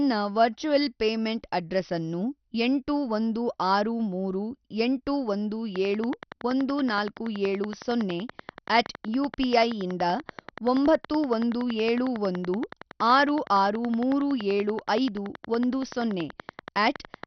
virtual payment ಅಡ್ರೆಸನ್ನು ಎಂಟು ಒಂದು ಆರು ಮೂರು ಎಂಟು ಒಂದು ಏಳು ಒಂದು ನಾಲ್ಕು ಏಳು ಸೊನ್ನೆ ಅಟ್ ಯು ಪಿ ಐಯಿಂದ ಒಂಬತ್ತು ಒಂದು ಏಳು ಒಂದು ಆರು ಆರು ಮೂರು ಏಳು ಐದು ಒಂದು ಸೊನ್ನೆ ಅಟ್